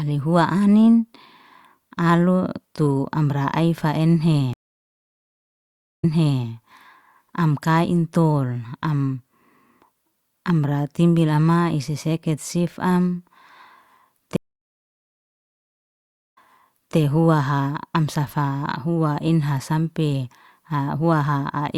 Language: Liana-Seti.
anlehua anin, aloy tu amra ai fa'enhe. Am kaintol amra timbil amai i seseket sif am tehua ha am safa ua enha sampe ua ha